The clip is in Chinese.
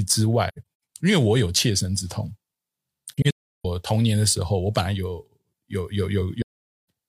之外，因为我有切身之痛。因为在我童年的时候，我本来有有有有有